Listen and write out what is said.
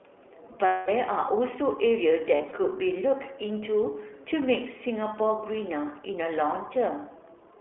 but there are also area that could be look into to make Singapore greener in the long term